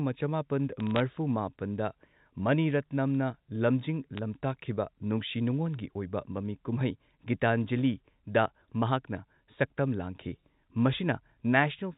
ꯑꯃ ꯆꯃꯥꯄꯟ ꯃꯔꯐꯨ ꯃꯥꯄꯟꯗ, ꯃꯅꯤ ꯔꯠꯅꯝꯅ ꯂꯝꯖꯤꯡ ꯂꯝꯇꯥꯛꯈꯤꯕ ꯅꯨꯡꯁꯤ ꯅꯨꯡꯉꯣꯟꯒꯤ ꯑꯣꯏꯕ ꯃꯃꯤ ꯀꯨꯝꯍꯩ ꯒꯤꯇꯥꯟꯖꯂꯤꯗ ꯃꯍꯥꯛꯅ ꯁꯛꯇꯝ ꯂꯥꯡꯈꯤ, ꯃꯁꯤꯅ ꯅꯦꯁꯅꯜ